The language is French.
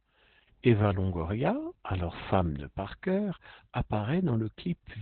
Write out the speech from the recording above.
Eva Longoria, alors femme de Parker, apparaît dans le clip